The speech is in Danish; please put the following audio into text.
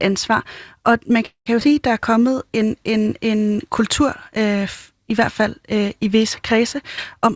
ansvar. Og man kan jo sige, at der er kommet en, en, en kultur, øh, i hvert fald øh, i visse kredse, om